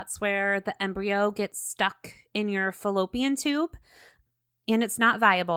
that's where the embryo gets stuck in your fallopian tube and it's not viable.